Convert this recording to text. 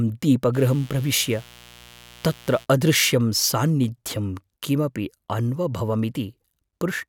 दीपगृहं प्रविश्य, तत्र अदृश्यं सान्निद्ध्यम् किमपि अन्वभवमिति